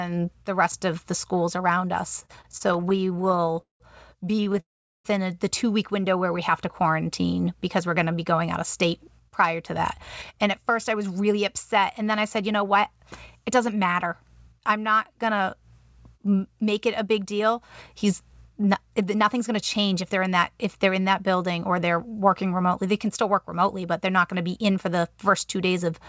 than the rest of the schools around us. So we will be within a, the two week window where we have to quarantine because we're going to be going out of state prior to that. And at first, I was really upset. And then I said, you know what? It doesn't matter. I'm not going to m- make it a big deal. He's no, nothing's going to change if they're in that if they're in that building or they're working remotely. They can still work remotely, but they're not going to be in for the first two days of